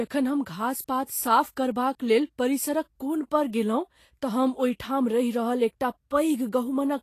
जखन हम घासपात साफ करबाक लेल परिसरक कोन पर गेलहुँ तऽ हम ओहिठाम रहि रहल एकटा पैघ गहुमनक